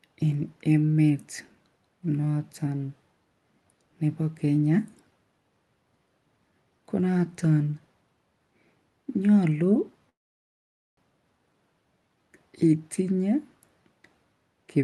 en emet noton nebo Kenya ko noton nyolu itinye